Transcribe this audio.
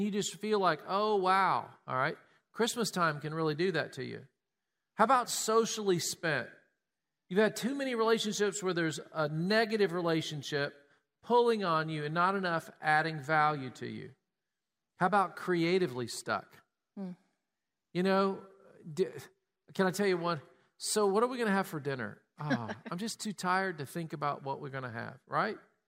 you just feel like, oh wow. All right. Christmas time can really do that to you. How about socially spent? You've had too many relationships where there's a negative relationship pulling on you and not enough adding value to you. How about creatively stuck? Hmm. You know, can I tell you one? So, what are we going to have for dinner? Oh, I'm just too tired to think about what we're going to have, right?